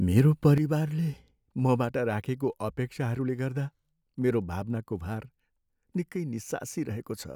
मेरो परिवारले मबाट राखेको अपेक्षाहरूले गर्दा मेरो भावनाको भार निकै निस्सासिरहेको छ।